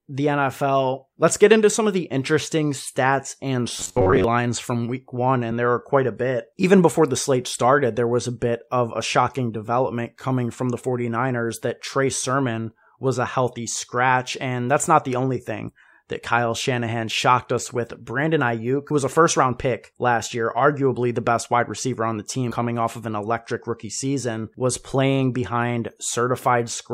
the NFL, let's get into some of the interesting stats and storylines from week one, and there are quite a bit. Even before the slate started, there was a bit of a shocking development coming from the 49ers that Trey Sermon was a healthy scratch, and that's not the only thing that Kyle Shanahan shocked us with. Brandon Aiyuk, who was a first round pick last year, arguably the best wide receiver on the team coming off of an electric rookie season, was playing behind certified